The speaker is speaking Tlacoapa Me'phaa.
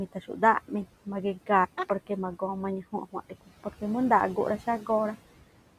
mitha̱xu̱dááꞌ mi- magiga̱a̱la- porque magoo mañajunꞌ ajua̱nꞌ ríꞌkhui̱ porque mú nda̱a̱ aguꞌ rá xágoo rá.